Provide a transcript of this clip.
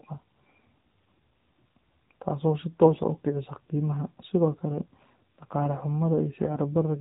taas oo si toos ah u kicisa qiimaha. Sidoo kale, dhaqaale xumada iyo sicir bararka